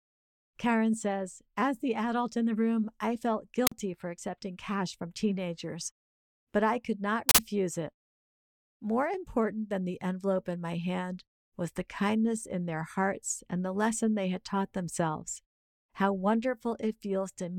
Karen says, As the adult in the room, I felt guilty for accepting cash from teenagers, but I could not refuse it. More important than the envelope in my hand was the kindness in their hearts and the lesson they had taught themselves. How wonderful it feels to